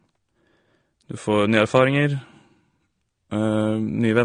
Du får nye erfaringer, nye